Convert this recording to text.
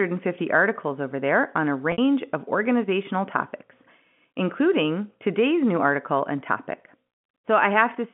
450 articles over there on a range of organizational topics, including today's new article and topic. So I have to